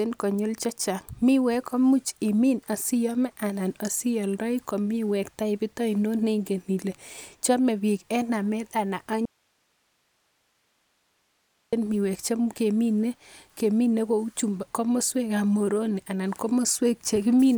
konyil chechang. Miwek komuch imin asiame ana asialdoi komiwek typit aino neinget ile chamei biik eng amet ana anyiny miwek chekeminei kou komoswekab Muhoroni anan komoswek chekiminei